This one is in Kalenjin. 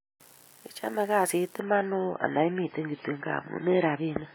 Ichame kaasit iman ooh ana imiten kityok ngamun en rapinik